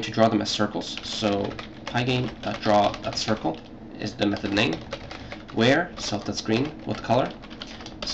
to draw them as circles, so pygame.draw.circle is the method name, where self.screen, what color, so